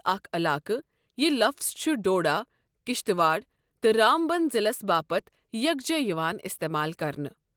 اَکھ عَلاقہٕ یہ لَفظٕ چھُ ڈوڈہ، کشتٕواڑ تہٕ رامبن ضِلس باپتھ یکجہ یوان اِستِمال کَرنہٕ۔